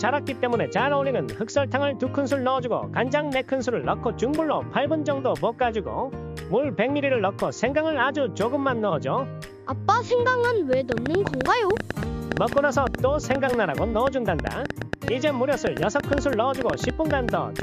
자랐기 때문에 잘 어울리는 흑설탕을 두 큰술 넣어주고 간장 네 큰술을 넣고 중불로 8분 정도 볶아주고 물 100ml를 넣고 생강을 아주 조금만 넣어줘. 아빠 생강은 왜 넣는 건가요? 먹고 나서 또 생강나라고 넣어준단다. 이제 물엿을 6큰술 넣어주고 10분간 더